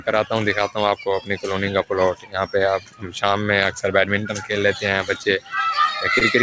कराता हूँ दिखाता हूँ आपको अपनी कॉलोनी का प्लॉट यहाँ पे आप शाम में अक्सर बैडमिंटन खेल लेते हैं बच्चे क्रिकेट